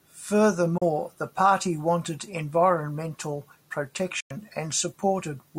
Furthermore, the party wanted environmental protection and supported